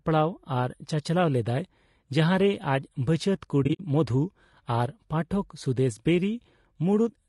ᱟᱨ ᱪᱟᱪᱞᱟᱣ ᱞᱮᱫᱟᱭ, ᱡᱟᱦᱟᱸᱨᱮ ᱟᱡ ᱵᱷᱟᱪᱟᱹᱛ ᱠᱩᱲᱤ ᱢᱚᱫᱷᱩ ᱟᱨ ᱯᱟᱴᱷᱚᱠ ᱥᱩᱫᱮᱥ ᱵᱮᱨᱤ ᱢᱩᱲᱩᱫ